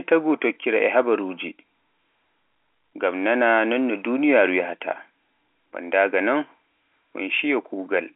taagu tokkotira e habaruuji, ngam nanaana nonnu duniyaaru yahataa, banndaga noon un shiiya kuugaal.